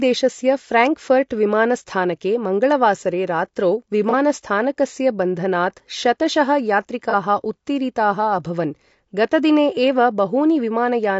देशस्य फ्रैङ्कफर्ट् विमानस्थानके मङ्गलवासरे रात्रौ विमानस्थानकस्य बन्धनात् शतशः यात्रिकाः उत्तीरिताः अभवन्, गतदिने एव बहूनि विमानयानानि